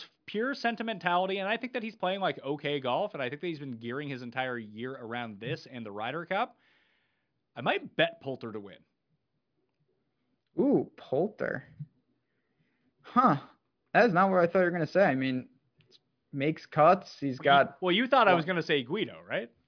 pure sentimentality, and I think that he's playing like okay golf, and I think that he's been gearing his entire year around this and the Ryder Cup. I might bet Poulter to win. Ooh, Poulter. Huh. That is not what I thought you were going to say. I mean, makes cuts. He's got. Well, you thought well, I was going to say Guido, right?